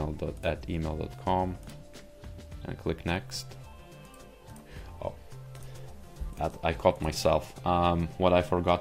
at email.com and click next. Oh, I caught myself. Um, what I forgot